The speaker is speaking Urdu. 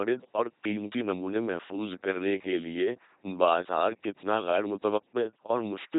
اور قیمتی نمونے محفوظ کرنے کے لیے بازار کتنا غیر متوقع اور مشکل